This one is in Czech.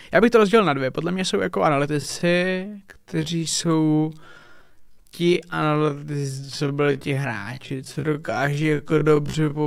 Já bych to rozdělil na dvě. Podle mě jsou jako analytici, kteří jsou ti analytici, co byli ti hráči, co dokáží jako dobře